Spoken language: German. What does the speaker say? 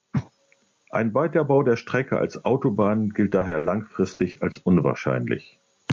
Ein Weiterbau der Strecke als Autobahn gilt daher langfristig als unwahrscheinlich.